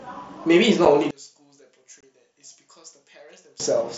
maybe is not only the school that portray that it's because the parents themselves